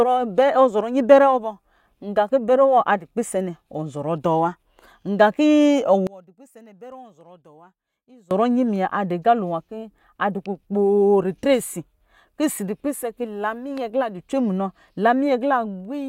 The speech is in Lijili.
bɛrɛ wɔ bɔ nga kɔ bɛrɛ wɔ adɔ pisɛ nɛ ɔnzɔrɔ dɔɔ wa nga kɔ iwɔ dɔ pisɛ nɛ inɔ anzɔrɔ dɔ wa izɔrɔ nyiminyɛ adɔ aga lo wa nwa kɔ adu kukpoo wa riue si kɔ osi dɔ pisɛ kɔ la min ɛ kɔ la dɔ cwe minɔ lan min yɛ kɔ la gbii